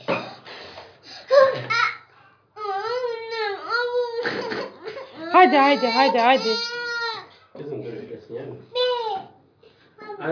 hadi hadi hadi hadi. Kızım dur üflesin şey yani. Hayır